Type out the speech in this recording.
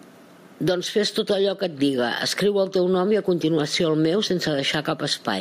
Doncs fes tot allò que et diga: escriu el teu nom i a continuació el meu sense deixar cap espai.